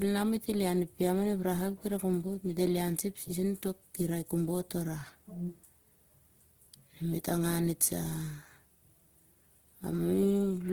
bel mah matoh rere ian sis samah an murun i a anat lik ning, bel ire apilai liki sen ni bokbok lik. ap bel mah. ire bokbok ning bel mah matoh re ian ep biam on ep rah ap ep kirai kobot. met reh ian sah ep sis on toh kirai kobot ap toh rah. met angan itsah. na